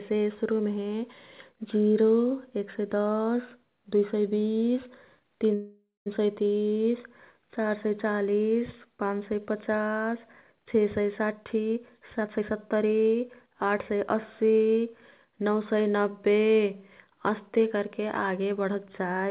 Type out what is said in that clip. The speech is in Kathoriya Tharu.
सुरुमेहे जिरो, एक सउ दस, दुई सउ बिस, तिन सउ तिस, चार सउ चालिस, पाँच सउ पच्चास, छे सउ साठी, सात सउ सत्तर, आठ सउ असी, नौं सउ नब्बे अस्ते कर्के आगे बढत् जाई।